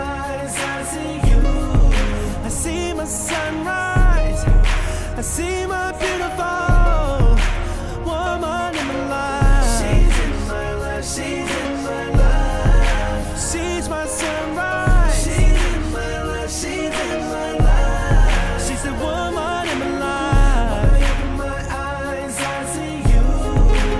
eyes, I see you I see my sunrise I see my